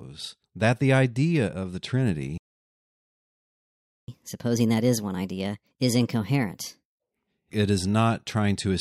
that the idea of the Trinity, supposing that is one idea, is incoherent. It is not trying to